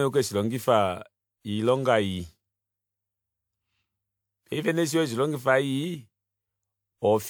okukeshilongifa oilonga yii paife nee eshi weshilongifa ii ohofile